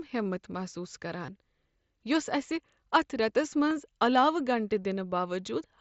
ہٮ۪مت محسوس کران یۄس اسہ اتھ ریتس منٛز علاوٕ گنٛٹہ دِنہٕ باوجود